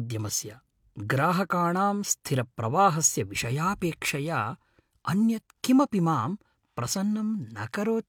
ग्राहकाणां स्थिरप्रवाहस्य विषयापेक्षया अन्यत् किमपि मां प्रसन्नं न करोति